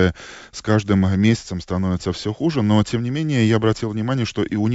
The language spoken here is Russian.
с каждым месяцем становится все хуже, но тем не не менее, я обратил внимание, что и у